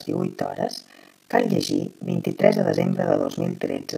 díhuit hores", cal llegir: "vint-i-tres de desembre de dos mil tretze,